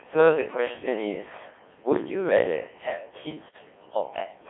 so the question is would you rather have kids or pets